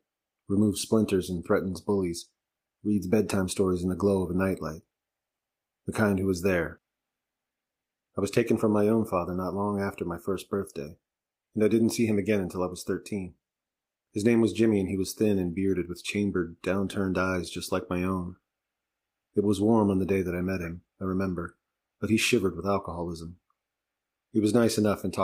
removes splinters and threatens bullies, reads bedtime stories in the glow of a nightlight. The kind who is there. I was taken from my own father not long after my first birthday, and I didn't see him again until I was 13. His name was Jimmy, and he was thin and bearded with chambered, downturned eyes just like my own. It was warm on the day that I met him, I remember, but he shivered with alcoholism. He was nice enough and